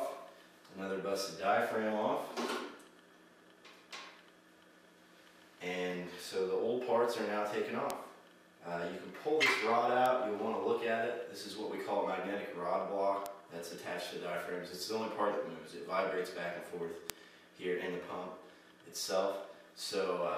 off, another busted diaphragm off. And so the old parts are now taken off. Uh, you can pull this rod out, you'll want to look at it. This is what we call a magnetic rod block that's attached to the diaphragms. It's the only part that moves. It vibrates back and forth here in the pump itself. So